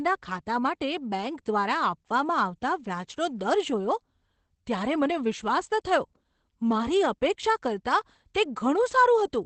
ખાતા માટે બેંક દ્વારા આપવામાં આવતા વ્યાજનો દર જોયો ત્યારે મને વિશ્વાસ ન થયો! મારી અપેક્ષા કરતાં તે ઘણું સારું હતું.